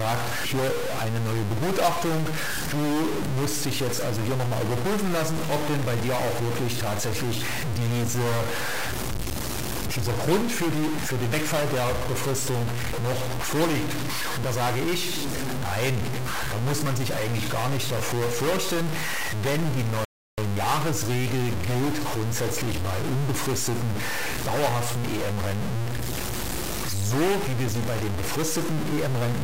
sagt, hier eine neue Begutachtung. Du musst dich jetzt also hier nochmal überprüfen lassen, ob denn bei dir auch wirklich tatsächlich diese, dieser Grund für, die, für den Wegfall der Befristung noch vorliegt. Und da sage ich, nein, da muss man sich eigentlich gar nicht davor fürchten, denn die neun Jahresregel gilt grundsätzlich bei unbefristeten dauerhaften EM-Renten, so wie wir sie bei den befristeten EM-Renten